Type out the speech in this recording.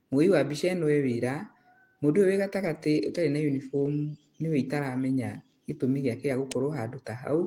muoi wa mbica ĩno e wĩra, mũndũ ũyũ wĩ gatagatĩ ũtarĩ na uniform nĩwe itaramenya gĩtũmi gĩake gĩa gũkorwo handũ ta hau,